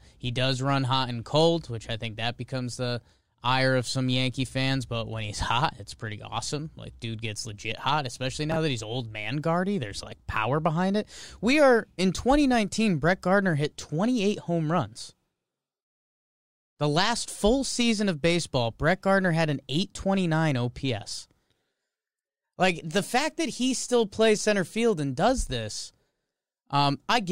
He does run hot and cold, which I think that becomes the ire of some Yankee fans, but when he's hot, it's pretty awesome. Like, dude gets legit hot, especially now that he's old man Guardy. There's like power behind it. We are in 2019, Brett Gardner hit 28 home runs. The last full season of baseball, Brett Gardner had an 829 OPS. Like, the fact that he still plays center field and does this, um, I